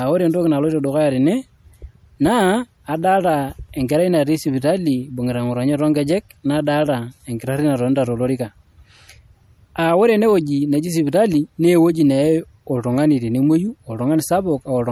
ore entoki naloito dukuya naa entasat naibungita enkerai toonkejek natii sipitali nadoolta enkitari natonita tolorika, ore enewueji neji sipitali naa ewueji neyae oltungani tenemoyu aa oltungani sapuk arashu